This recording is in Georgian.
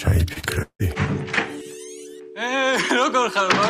ჩაიფიქრებდი? ე, როგორ ხარ,